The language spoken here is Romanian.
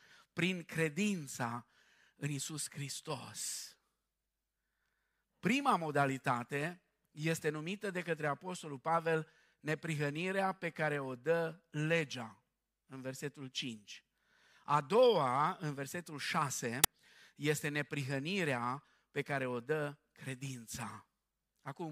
prin credința în Isus Hristos. Prima modalitate este numită de către Apostolul Pavel neprihănirea pe care o dă legea, în versetul 5. A doua, în versetul 6, este neprihănirea pe care o dă credința. Acum,